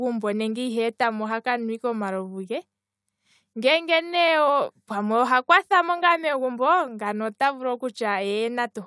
megumbo nenge oha kanwa ike omalovu ge, ngeenge napamwe oha kwatha ngaa megumbo, ngano ota vulu okutya eeye natu